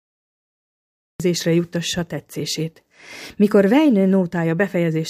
és kifejezésre juttassa tetszését. Mikor Vejnő nótája befejezése